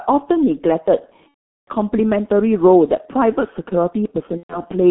often neglected complementary role that private security personnel play